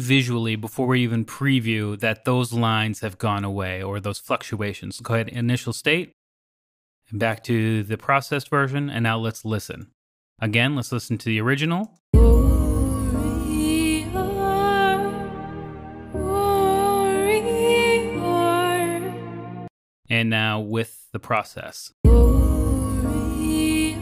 visually before we even preview that those lines have gone away or those fluctuations. Go ahead, initial state back to the processed version, and now let's listen. Again, let's listen to the original. And now with the process.